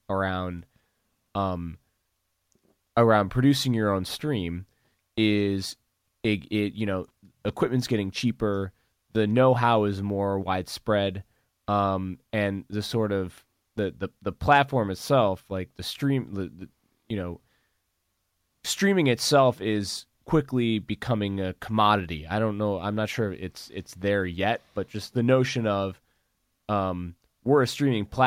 around um around producing your own stream is it, it you know equipment's getting cheaper the know-how is more widespread um and the sort of the the, the platform itself like the stream the, the you know streaming itself is quickly becoming a commodity. I don't know. I'm not sure it's it's there yet, but just the notion of um, we're a streaming